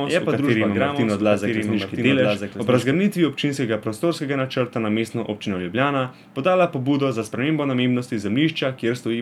Je pa družba Gramoz, v kateri ima Martin Odlazek lastniški delež, ob razgrnitvi občinskega prostorskega načrta na Mestno občino Ljubljana podala pobudo za spremembo namembnosti zemljišča, kjer stoji